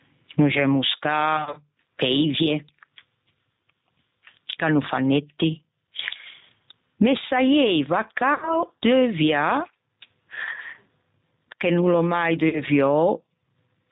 nôxe moscâ, peive, ganofanetti. Me saieiva cao deuviâ che no l'ò mai deuviou